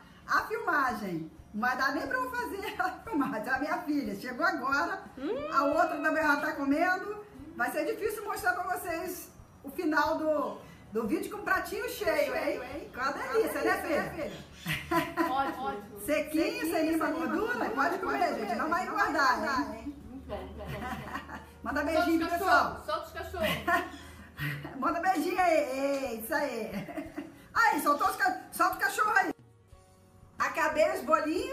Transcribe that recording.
a filmagem. Não vai dar nem pra eu fazer a filmagem. A minha filha chegou agora, a hum. outra também já tá comendo. Vai ser difícil mostrar pra vocês o final do, do vídeo com um pratinho cheio, hein? Que uma delícia, né, filha? Ótimo. Sequinho, sem nenhuma gordura. Pode uhum. comer, gente. Não vai engordar, hein? Muito bom, muito bom. Manda beijinho, Solta pessoal. Solta os cachorros. Manda beijinho aí. Ei, isso aí. Aí, soltou os cachorros. Solta o cachorro aí. Acabei os bolinhos.